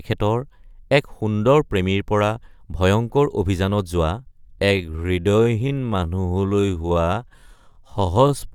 তেখেতৰ “এক সুন্দৰ প্ৰেমীৰ পৰা ভয়ংকৰ অভিযানত যোৱা এক হৃদয়হীন মানুহলৈ হোৱা সহজ